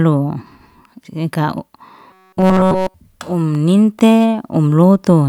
alo um ninte, um lotun